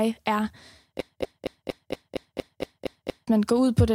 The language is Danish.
er. man går ud på